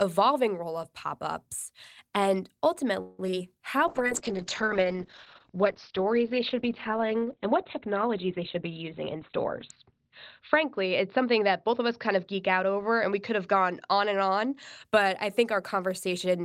evolving role of pop ups, and ultimately how brands can determine what stories they should be telling, and what technologies they should be using in stores. Frankly, it's something that both of us kind of geek out over, and we could have gone on and on, but I think our conversation